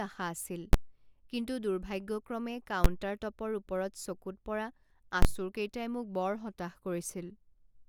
আশা আছিল, কিন্তু দুৰ্ভাগ্যক্ৰমে কাউণ্টাৰটপৰ ওপৰত চকুত পৰা আঁচোৰকেইটাই মোক বৰ হতাশ কৰিছিল।